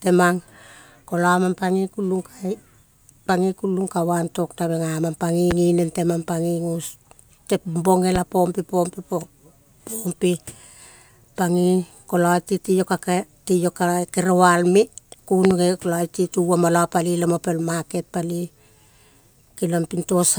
temang kolo mang pagoi pagoi kulunga wantok nave ga mang pagoi ge neng temang. Pagoi geneng bogela po pe, pope, pagoi, kolo yo tei yo ka kere wal me, konoge lo yo te touo mo lo paloi le mo pel market, paloi, kelong ping to